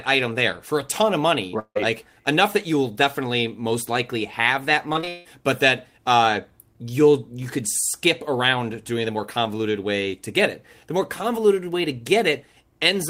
item there for a ton of money, right? Like enough that you will definitely most likely have that money, but that uh, you'll you could skip around doing the more convoluted way to get it. The more convoluted way to get it ends